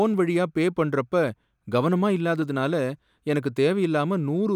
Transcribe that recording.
வழியா பே பண்றப்ப கவனமா இல்லாததுனால எனக்கு தேவையில்லாம நூறு